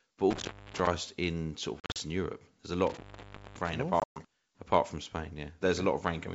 but driest in sort of Western Europe. There's a lot. rain Norfolk. apart from apart from Spain. Yeah, there's a lot of rain coming